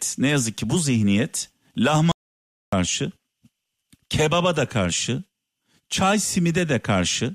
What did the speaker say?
ne yazık ki bu zihniyet lahmacuna karşı, kebaba da karşı, çay simide de karşı.